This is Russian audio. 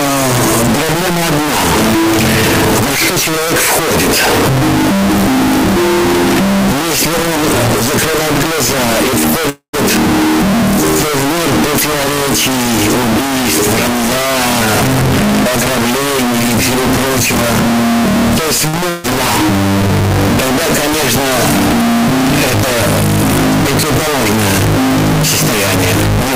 что проблема одна. Во что человек входит? Если он закрывает глаза и входит в мир противоречий, убийств, вранья, ограблений и всего прочего, то есть в мир зла, тогда, конечно, это противоположное состояние. Не